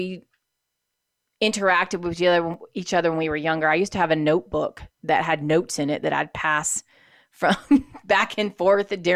we interacted with each other when we were younger. I used to have a notebook that had notes in it that I'd pass from back and forth